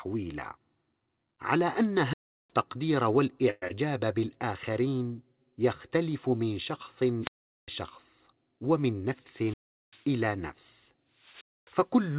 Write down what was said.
تحويلا على ان التقدير والاعجاب بالاخرين يختلف من شخص شخص ومن نفس الى نفس فكل